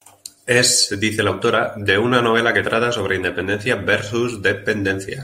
Es, dice la autora, de una novela que trata sobre independencia versus dependencia.